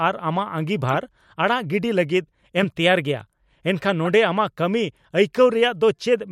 ᱟᱨ ᱟᱢᱟᱜ ᱟᱸᱜᱤᱵᱷᱟᱨ ᱟᱲᱟᱜ ᱜᱤᱰᱤ ᱞᱟᱹᱜᱤᱫ ᱮᱢ ᱛᱮᱭᱟᱨ ᱜᱮᱭᱟ ᱮᱱᱠᱷᱟᱱ ᱱᱚᱸᱰᱮ ᱟᱢᱟᱜ ᱠᱟᱹᱢᱤ ᱟᱹᱭᱠᱟᱹᱣ ᱨᱮᱭᱟᱜ ᱫᱚ ᱪᱮᱫ